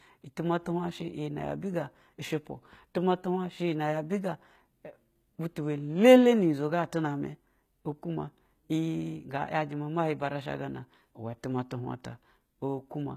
i time ty nwn aha. Iyi na ya pisa shupu, i timɛ ish iyiina ya bisa butu lele nu yi zo ga atu mami okh ma, iy nga hajɛ ma, ma hi barashagana i wɛ itimɛ tu hwn ta okuma.